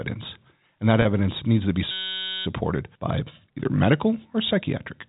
evidence and that evidence needs to be supported by either medical or psychiatric.